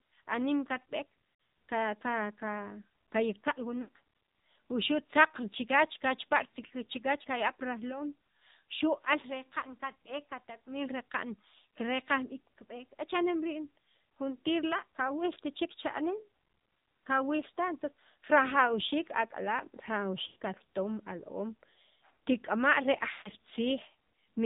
aniim katb'eek kaka kayaka' wunaq wuxu' tzaq richikyach kachapa' kaya'n pi rajloom xu' aal reqa'n katb'eek katak'miij reqa'n kireqaj b'iik kib'eek e chanem rii' juntir la' kawiltichek chanem kawil taj tons rajawxiik ak'alaab' rajawxiik al- toom, al- oom tik'ama' re ajer tziij mi